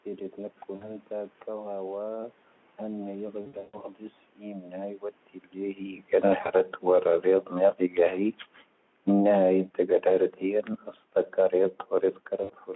ʻⵉⴻⵔⴻ ʻⵜⵍⴰⴽⵓⵏ ⵏⵏⵜⴰⴽⴰⵡⴰⵔ ʻⴰⵏ ʻⵉⵇⴳⴻⵔⴰ ʻⴰⵡⴰⴽ ʻⵉʻⵉ ʻⵉʻⵉ ⵎⵏⴰ'ⵉ ʻⴰⵜⵉⵍⵉⵢⴰⵏ ʻⵉⴳⴰⵏ ʻⴰⵔⴰⵜ ʻⵓ'ⴻⵔⴰⵔⵔⴻ ʻⵉʻⵉ ʻⵉʻⵉ ʻⵉʻⵉ